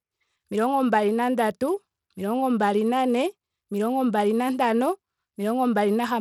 omilongo mbali nandatu. omilongo mbali nane. omilongo mbali nantano. omilongo mbali